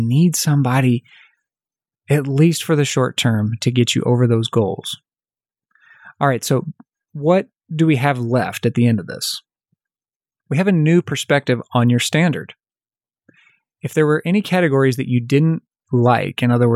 need somebody, at least for the short term, to get you over those goals. All right, so what do we have left at the end of this? We have a new perspective on your standard. If there were any categories that you didn't like, in other